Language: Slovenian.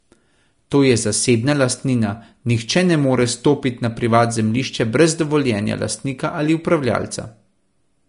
"To je zasebna lastnina, nihče ne more stopit na privat zemljišče brez dovoljenja lastnika ali upravljalca.